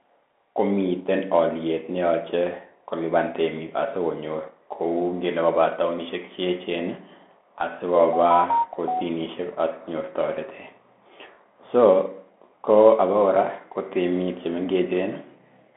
komiten olyet ne yoche kolipan temik asikonyor kou ngele koba taonishek che eechen asikoba kortinishek asikonyor toretet. So ko abakora ko temik che mengechen